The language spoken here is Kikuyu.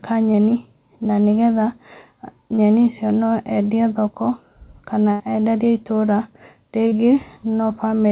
nyeni, na nĩgetha nyeni icio no endie thoko, kana enderie itũra, rĩngĩ no bamĩrĩ